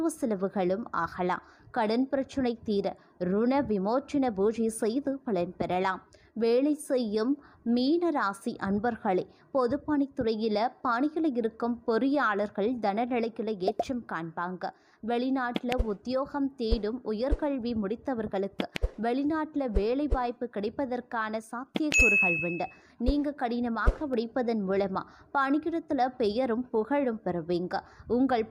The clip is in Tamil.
செலவுகளும் ஆகலாம் கடன் பிரச்சனை தீர ருண விமோச்சன பூஜை செய்து பலன் பெறலாம் வேலை செய்யும் மீனராசி அன்பர்களே பொதுப்பணித்துறையில் பணிகளை இருக்கும் பொறியாளர்கள் தனநிலையில் ஏற்றம் காண்பாங்க வெளிநாட்டில் உத்தியோகம் தேடும் உயர்கல்வி முடித்தவர்களுக்கு வெளிநாட்டில் வேலை வாய்ப்பு கிடைப்பதற்கான சாத்தியக்கூறுகள் உண்டு நீங்கள் கடினமாக உடைப்பதன் மூலமாக பணியிடத்தில் பெயரும் புகழும் பெறுவீங்க உங்கள்